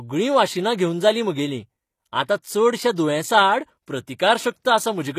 सगळीं वाशिनां घेवन जालीं म्हगेलीं. आतां चडश्या दुयेंसांआड प्रतिकारशक्त आसा म्हजेकडेन.